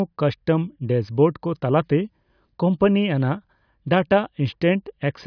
custom dashboard ᱠᱚ ᱛᱟᱞᱟᱛᱮ ᱠᱳᱢᱯᱟᱱᱤᱼᱟᱱᱟᱜ ᱰᱟᱴᱟ ᱤᱱᱥᱴᱮᱱᱴ